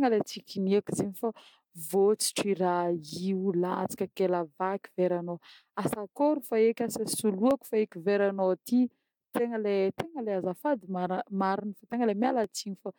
le tsy kinieko izy igny fô votsotro raha io latsaka ke nahavaky veranô, asa akôry feky?asa soloako feky veranô ty ?tegna le tegna le azafady mara-mariny fô tegna le miala tsigny fô